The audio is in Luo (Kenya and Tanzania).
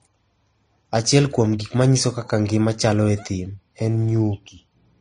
Achiel kuom gik ma nyiso kaka ngima chalo e thim, en nyuki.